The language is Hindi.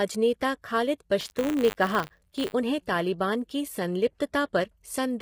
राजनेता खालिद पश्तून ने कहा कि उन्हें तालिबान की संलिप्तता पर